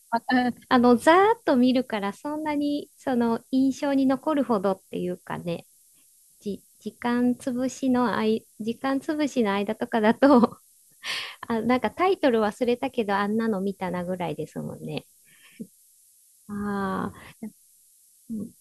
わかあの、ざーっと見るから、そんなに、その、印象に残るほどっていうかね、じ、時間潰しのあい、時間潰しの間とかだと、あ、なんかタイトル忘れたけど、あんなの見たなぐらいですもんね。ああ、うん、